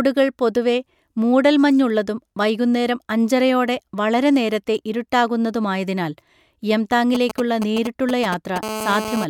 റോഡുകൾ പൊതുവെ മൂടൽമഞ്ഞുള്ളതും വൈകുന്നേരം അഞ്ചരയോടെ വളരെ നേരത്തെ ഇരുട്ടാകുന്നതുമായതിനാൽ യംതാങ്ങിലേക്കുള്ള നേരിട്ടുള്ള യാത്ര സാധ്യമല്ല.